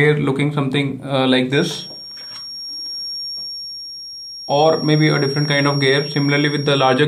gear looking something uh, like this or maybe a different kind of gear similarly with the larger